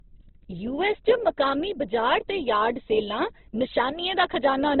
US च मकामी बजार ते यार्ड सेलां नशानियें दा खजाना